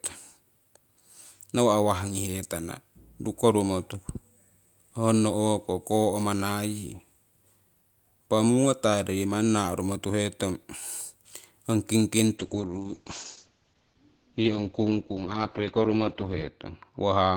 nawa' waah ngihetana korumo tuku, honno o'ko koo'mana yii. Impa mungo taroyii naa'rumo tuhetong ong kingking tukuru, tii ong kungkung aahtui korumo tuhetong